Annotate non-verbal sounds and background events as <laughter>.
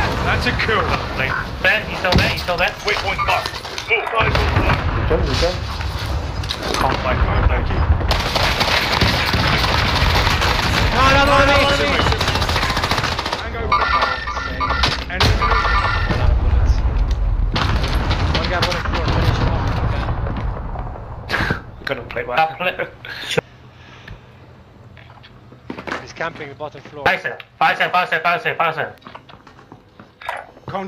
That's a cool thing. Ben, you still there? You still there? Wait, one, Mike. Move, Mike, move, Mike. Return, return. Can't fight, thank you. No, another one of me! To me. Tango Enemy. out of bullets. One guy bullet four, finish off. Okay. Gonna <laughs> play well. <laughs> He's camping the bottom floor. Faster, faster, faster, faster, faster.